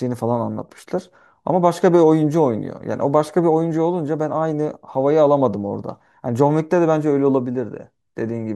falan anlatmışlar. Ama başka bir oyuncu oynuyor. Yani o başka bir oyuncu olunca ben aynı havayı alamadım orada. Yani John Wick'te de bence öyle olabilirdi. Dediğin gibi